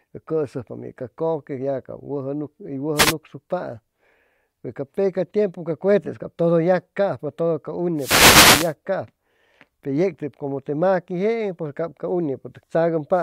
cʉsʉjpaam ye ca kʉque ya cap wʉdʉyaam hʉy wʉjʉ nucsucpaam pe ca peca tiempu ca cuete cap todo hʉy yacajpa todo ca unepʉtʉgay cap hʉy yacajpa pe yec tep como te maqui jeen pos cap ca uñepo tzagʉmpaam